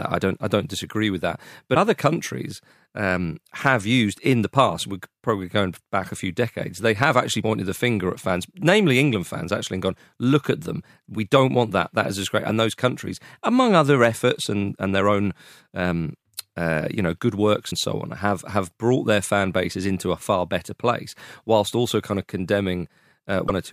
that. I don't I don't disagree with that. But other countries um, have used in the past, we're probably going back a few decades, they have actually pointed the finger at fans, namely England fans, actually, and gone, look at them. We don't want that. That is just great. And those countries, among other efforts and, and their own. Um, uh, you know, good works and so on have have brought their fan bases into a far better place, whilst also kind of condemning uh, one or two